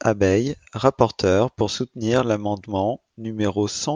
Abeille, rapporteure, pour soutenir l’amendement numéro cent